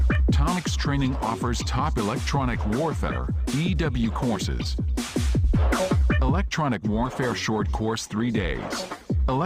Tonex Training offers top electronic warfare EW courses. Electronic Warfare Short Course 3 days.